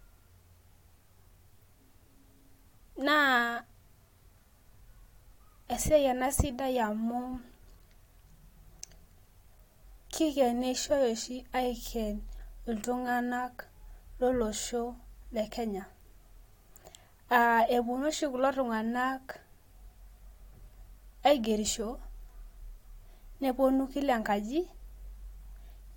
naa esiai ena sidai amu kikenishoi oshi aiken iltung'ana loo losho le Kenya. Aa epuonu oshi kulo tung'ana aigerisho kila enkaji